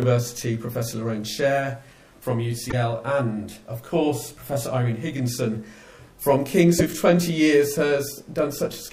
University, Professor Lorraine Sherr from UCL, and of course, Professor Irene Higginson from King's, who for 20 years has done such a